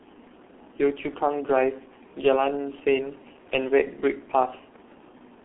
Yio Chu Kang Drive Jalan Mesin and Red Brick Path